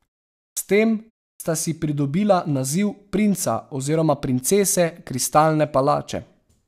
S tem sta si pridobila naziv princa oziroma princese Kristalne palače.